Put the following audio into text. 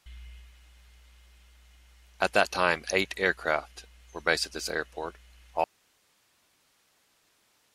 At that time eight aircraft were based at this airport, all